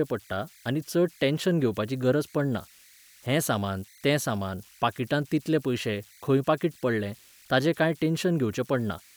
पडटा आनी चड टॅन्शन घेवपाची गरज पडना. हें सामान, तें सामान, पाकीटांत तितले पयशे, खंय पाकीट पडलें, ताजें कांय टॅन्शन घेवचें पडना.